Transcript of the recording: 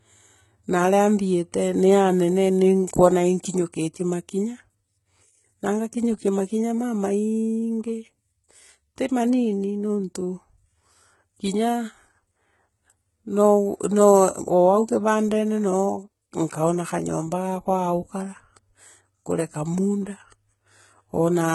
na aria nthiite ni anene ni nkuna ni nkinyukiitie makinya na ngakinyukia makinya mamaiingi ti maniini niuntu kinya nou nou oau kibandene nou nkauna kanyomba gaakwa ga ukara ngure kamunda onaa